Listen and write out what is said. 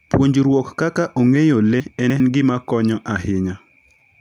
Puonjruok kaka ong'eyo le en gima konyo ahinya.